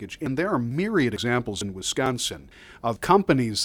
And there are myriad examples in Wisconsin of companies